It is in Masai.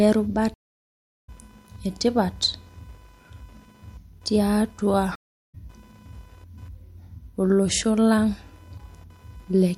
lerubata etipat tiatua olosho lang' le